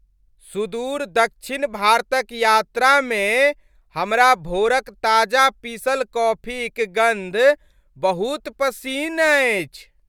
सुदूर दक्षिण भारतक यात्रा में हमरा भोरक ताजा पीसल कॉफीक गन्ध बहुत पसिन्न अछि।